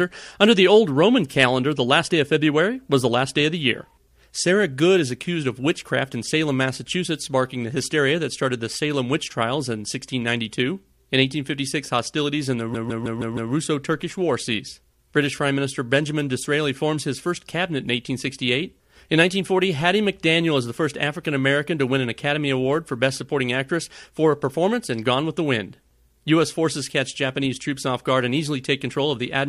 Under the old Roman calendar, the last day of February was the last day of the year. Sarah Good is accused of witchcraft in Salem, Massachusetts, sparking the hysteria that started the Salem witch trials in 1692. In 1856, hostilities in the Russo Turkish War cease. British Prime Minister Benjamin Disraeli forms his first cabinet in 1868. In 1940, Hattie McDaniel is the first African American to win an Academy Award for Best Supporting Actress for a performance in Gone with the Wind. U.S. forces catch Japanese troops off guard and easily take control of the